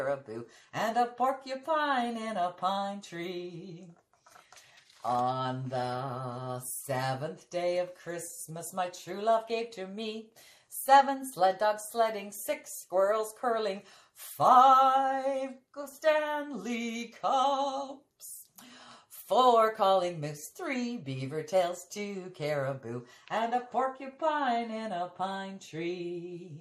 caribou, and a porcupine in a pine tree. On the seventh day of Christmas, my true love gave to me seven sled dogs sledding, six squirrels curling, five Stanley Cups. Four calling moose, three beaver tails, two caribou, and a porcupine in a pine tree.